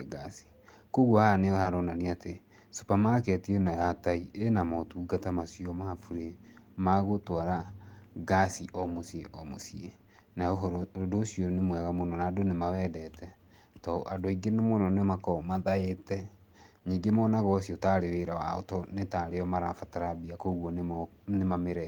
ngaci. Kwoguo haha nĩ haronania atĩ supermarket ĩno ya tai ĩna motungata macio ma burĩ magũtwara ngaci o mũciĩ o mũciĩ, na ũndũ ũcio nĩ mwega mũno na andũ nĩ mawendete, tondũ andũ aingĩ mũno nĩ makoragwo mathaĩte ningĩ monaga ũcio tarĩ wĩra wao, nĩ ta arĩ o marabatara mbia. Kwoguo nĩ mamĩrehe